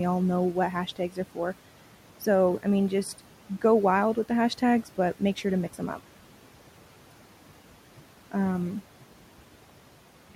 all know what hashtags are for. So, I mean, just go wild with the hashtags, but make sure to mix them up. Um,